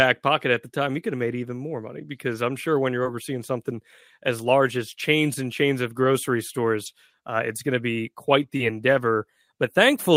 back pocket at the time, he could have made even more money because I'm sure when you're overseeing something as large as chains and chains of grocery stores, uh, it's going to be quite the endeavor. But thankfully,